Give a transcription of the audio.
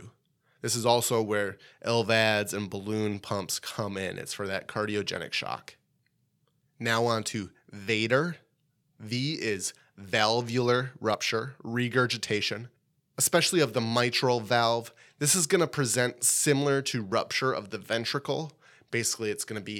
This is also where LVADs and balloon pumps come in. It's for that cardiogenic shock. Now on to vader. V is valvular rupture, regurgitation, especially of the mitral valve. This is going to present similar to rupture of the ventricle. Basically, it's going to be